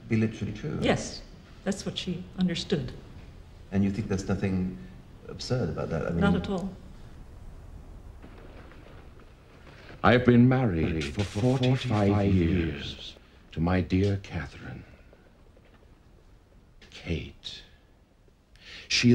be literally true. Yes, that's what she understood. And you think there's nothing absurd about that? I mean, Not at all. I've been married for 45 years to my dear Catherine. Kate. She